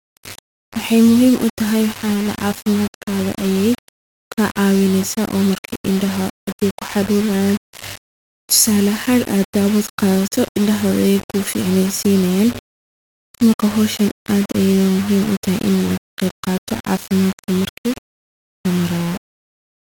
Waxeey muhiim utahay cafimaad kaada ayeey ka caawineysa, indaha ayeey ku ficneenesa, aad ayeey muhiim utahay.